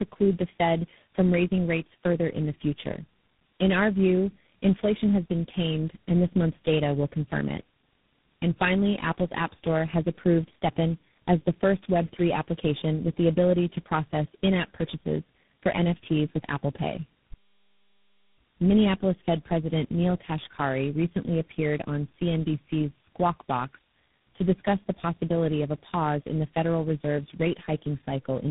preclude the Fed from raising rates further in the future. In our view, inflation has been tamed, and this month's data will confirm it. And finally, Apple's App Store has approved STEPN as the first Web3 application with the ability to process in app purchases for NFTs with Apple Pay. Minneapolis Fed President Neel Kashkari recently appeared on CNBC's Squawk Box to discuss the possibility of a pause in the Federal Reserve's rate hiking cycle in